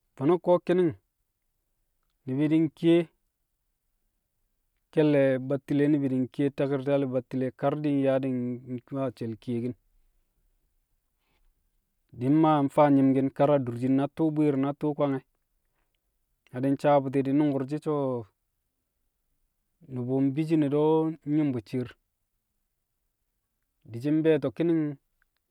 Fo̱no̱ ko̱ ki̱ni̱ng, ni̱bi̱ di̱ nkiye ke̱lle̱ battile ni̱bi̱ di̱ nkiye taki̱rtar battile kar di̱ nyaa di̱ mmaa she̱l kiyekin. Di̱ mmaa faam nyi̱mki̱n kar adurshin na tṵṵ bwi̱i̱r na tṵṵ kwange̱. Na di̱ nsaabu̱ti̱ nu̱ngku̱r shi̱ so̱, nu̱bu̱ mbi shine do nyi̱m bu̱ shi̱i̱r. Di̱ shi̱ mbe̱e̱to̱ ki̱ni̱ng